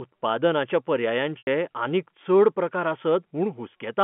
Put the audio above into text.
उत्पादनाच्या पर्यायांचे आनीक चड प्रकार आसत म्हूण हुसकेतां